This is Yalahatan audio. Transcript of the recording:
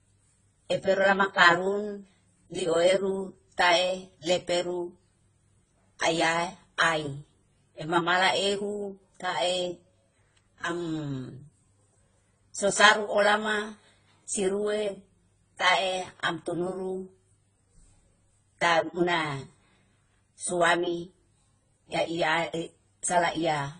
epero makarun lioeru tae leperu aiya ai emamala ehu tae am susaru olama sirue tae amtunuru tam una suami yaiyae salah iya